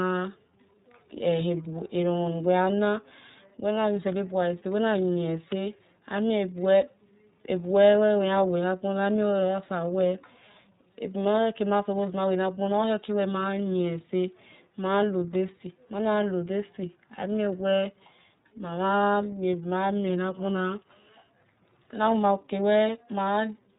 mhan heromhon nuwe yan na wel na goselobua ese wel na yan na yin ese amie ebuwe wel wel yan lu bhe nagbona amie wel wel mhan sa lue-ebe khere ni ma ghalu bhe na gbona okhere ni ma ghalu bhe na gbona okhere ni ma gha yin ese ni ma gha lode si mana gha lo de si amie wel mamhan mie bi ma mie bhe nagbon na na wil ma or wel mayin